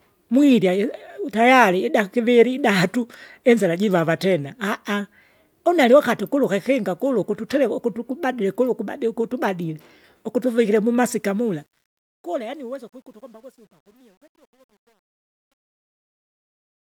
mwirya idakika iviri idatu, inira jivava tena une aliwakati kuluke ikikinga kulu ukutereka ukutukubadili kulu ukubadili ukutubadile. Ukutuvikire mumasika mula, gule yaani yaani uweso ukwikuta kwamba bosi upakomie, ukwendelea ukuvomba imbombo, inzira najivava.